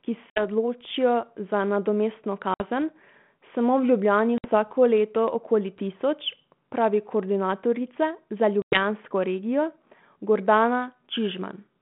ki se odločijo za nadomestno kazen, samo v Ljubljani vsako leto okoli tisoč, pravi koordinatorica za ljubljansko regijo Gordana Čižman.